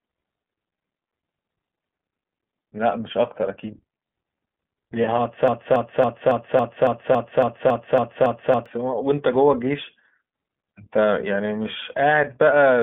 لا مش اكتر اكيد دي هقعد سنة اصل هو- وانت جوه الجيش انت يعني مش قاعد بقى